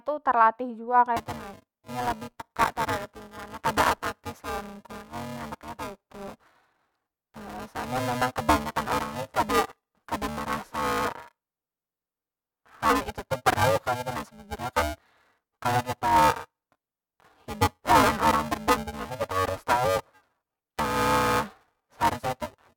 terlatih jua kaitu na inya lebih peka terhadap lingkungannya kada apatis lawan lingkungannya ulun handak nya kaitu soalnya memang kebanyakan orang ni kada- kada merasa hal itu tu perlu kaya gitu na sebujurnya kan kalo kita hidup lawan orang berdampingan ni kita harus tau seharusnya itu